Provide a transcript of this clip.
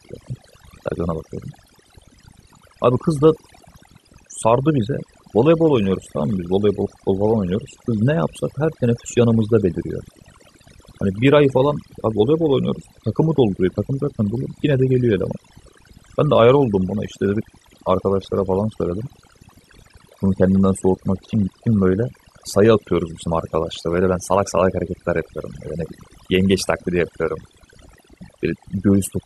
zaten. Sadece ona bakıyordum. Abi kız da sardı bize. Voleybol oynuyoruz tamam mı biz? Voleybol, futbol falan oynuyoruz. Kız ne yapsak her teneffüs yanımızda beliriyor. Hani bir ay falan abi voleybol oynuyoruz. Takımı dolduruyor. Takım zaten dolu. Yine de geliyor eleman. Ben de ayar oldum buna. İşte dedik arkadaşlara falan söyledim. Bunu kendimden soğutmak için gittim böyle. Sayı atıyoruz bizim arkadaşla. Böyle ben salak salak hareketler yapıyorum. Böyle ne bileyim. Yengeç taklidi yapıyorum. Böyle göğüs